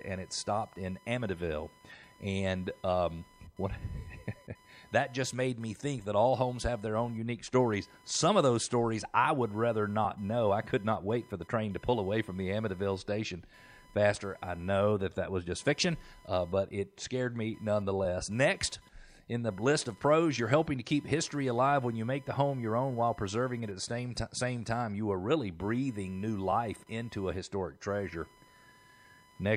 and it stopped in Amityville. And um, that just made me think that all homes have their own unique stories. Some of those stories I would rather not know. I could not wait for the train to pull away from the Amityville station faster. I know that that was just fiction, uh, but it scared me nonetheless. Next. In the list of pros, you're helping to keep history alive when you make the home your own while preserving it at the same, t- same time. You are really breathing new life into a historic treasure. Next